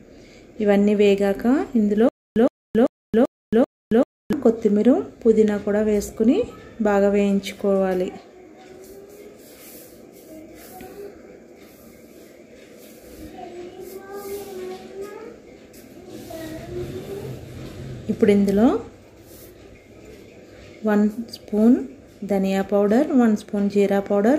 ఇవన్నీ వేగాక ఇందులో కొత్తిమీర పుదీనా కూడా వేసుకుని బాగా వేయించుకోవాలి ఇప్పుడు ఇందులో వన్ స్పూన్ ధనియా పౌడర్ వన్ స్పూన్ జీరా పౌడర్